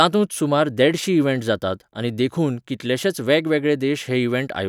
तातूंत सुमार देडशीं इवेंट जातात, आनी देखून, कितलेशेच वेगवेगळे देश हे इवेंट